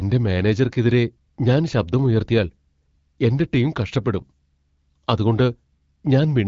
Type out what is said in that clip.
എന്റെ മാനേജർക്കെതിരെ ഞാൻ ശബ്ദം ഉയർത്തിയാൽ, എന്റെ ടീം കഷ്ടപ്പെടും. അതുകൊണ്ട് ഞാൻ